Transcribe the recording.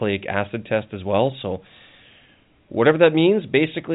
nucleic acid test as well. So, whatever that means, basically,